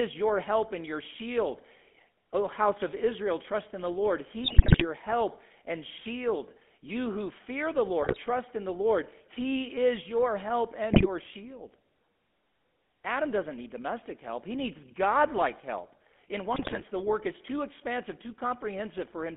is your help and your shield. O house of Israel, trust in the Lord. He is your help and shield. You who fear the Lord, trust in the Lord. He is your help and your shield. Adam doesn't need domestic help, he needs godlike help. In one sense, the work is too expansive, too comprehensive for him